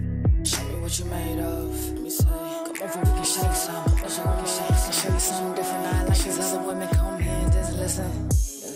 you made of. Let me say, come over, we can shake some. It's you and me. I can show you something different. I like these other women. Come here and just listen. Just